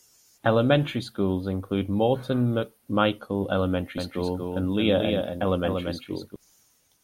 Elementary schools include Morton McMichael Elementary School and Lea Elementary School.